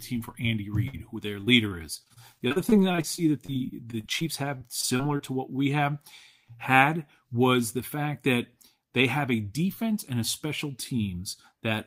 team for Andy Reid, who their leader is. The other thing that I see that the, the Chiefs have similar to what we have had was the fact that they have a defense and a special teams that